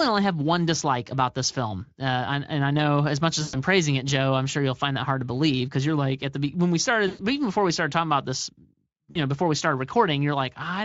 only have one dislike about this film, uh, and, and, I know as much as been praising it, Joe, I'm sure you'll find that hard to believe because you're like at the when we started, but even before we started talking about this, you know, before we started recording, you're like, I